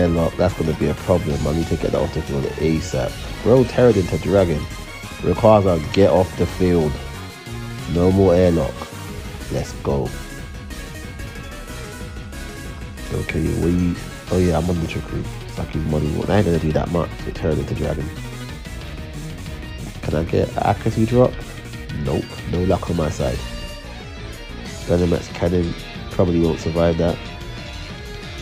airlock, that's gonna be a problem. I need to get that off the field ASAP. Bro Terradin to Dragon. Rayquaza, get off the field. No more airlock. Let's go. Okay, we. Oh yeah, I'm on the trickery. Fucking money one. I ain't gonna do that much. It turned into dragon. Can I get accuracy drop? Nope. No luck on my side. Dynamax cannon probably won't survive that.